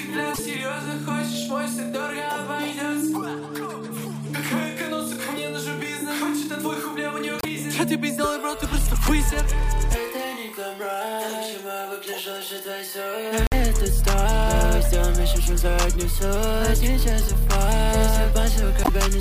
бля, серьезно хочешь мой сектор? Я обойдется Какая экономика, мне нужен бизнес Хочет на твой хубля, а у нее кризис Что ты безделый, бро, ты просто высер Таким выгляжешь и твой Давно этот стар Сделал меньше, чем заднюю одну суть Один час и факт Если пальцы, пока тебя не